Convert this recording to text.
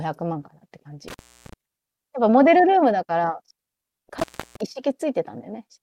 500万かなって感じ。っぱモデルルームだから、家一式ついてたんだよね。